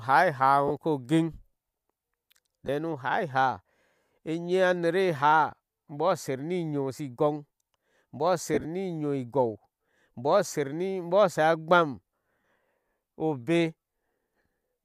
whai-iláá e ngo kogin dɛɛn nu hai-láá enye anere háá ngɔɔ a sherni inyoh shi goŋ nbɔɔr asher ni inyoh e igou nbɔɔr sher ni nbɔɔr asha agbam e obɛɛ